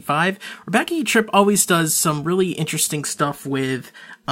V. Rebecca E. Tripp always does some really interesting stuff with